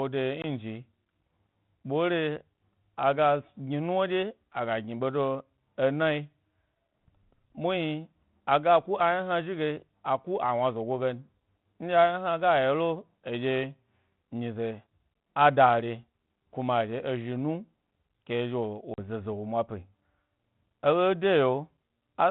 de nji, ɓore aga gni nuwna ɗye ago gni de ena, muhni aga ku a yna hna zhi ge a ku awna zegon gen nɗye a yna hna ga yeo lo, eɗye nyize a da re, kuma aɗye ezhi nu ke ezhi wo zeze womwa pi eɓe de yi’o